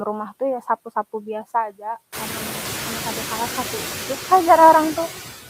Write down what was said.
rumah tu ya sapu- sapu biasa ja amun kada salah sapu ijuk kah jar orang tu